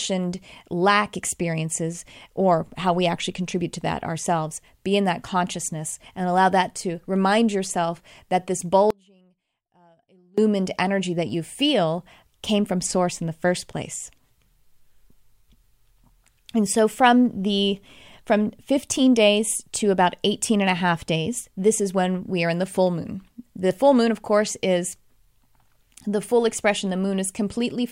lack experiences or how we actually contribute to that ourselves be in that consciousness and allow that to remind yourself that this bulging illumined energy that you feel came from source in the first place and so from the from 15 days to about 18 and a half days, this is when we are in the full moon. The full moon, of course, is the full expression. The moon is completely